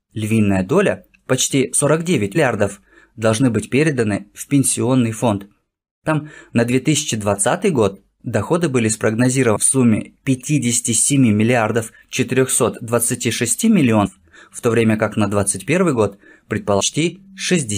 львиная доля, почти 49 миллиардов, должны быть переданы в пенсионный фонд. этом на 2020 год доходы были спрогнозированы в сумме 57 миллиардов 426 миллионов, в то время как на 2021 год предполагался почти